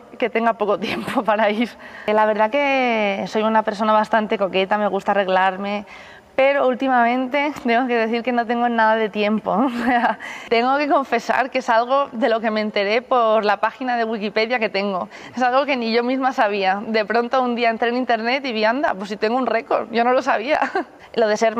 que tenga poco tiempo para ir. La verdad que soy una persona bastante coqueta, me gusta arreglarme, pero últimamente tengo que decir que no tengo nada de tiempo. tengo que confesar que es algo de lo que me enteré por la página de Wikipedia que tengo. Es algo que ni yo misma sabía. De pronto un día entré en internet y vi, anda, pues si tengo un récord, yo no lo sabía. lo de ser